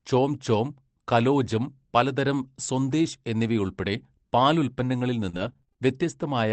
ചോംചോം, കലോജം, പലതരം സൊന്ദേശ് എന്നിവയുൾപ്പെടെ പാലുൽപ്പന്നങ്ങളിൽ നിന്ന് വ്യത്യസ്തമായ